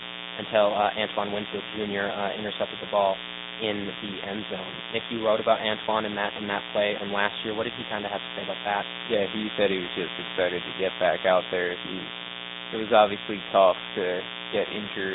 until uh, Antoine Winfield Jr. Uh, intercepted the ball in the end zone. Nick, you wrote about Antoine in that in that play from last year. What did he kind of have to say about that? Yeah, he said he was just excited to get back out there. He's it was obviously tough to get injured